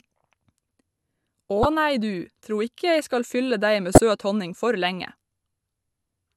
Å nei du, tro ikke jeg skal fylle deg med søt honning for lenge.